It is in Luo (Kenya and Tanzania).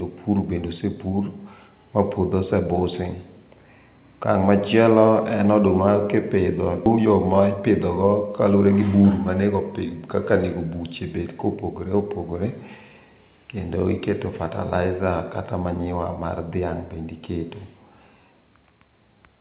pur bende osepur mapuodho osebusi. Okang machielo en oduma kipidho yoo ma ipidho go koluore gi bur mane go kaka onego buche obed ka opogore opogore kendo iketo fertilizer kata manyuwa mar dhiang bende iketo